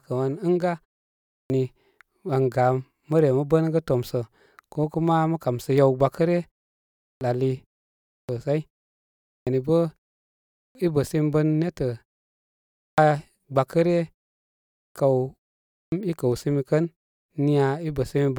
wan, ən ga ani an gam mə re bənə gə tomsə, ko kuma mə kamsə yaw gbakə ryə ali sosai ani bə i bəsimi bən netə gbakə ryə kaw i kəwsimi kən niya i bəsimi